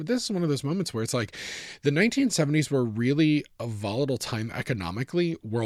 But this is one of those moments where it's like the 1970s were really a volatile time economically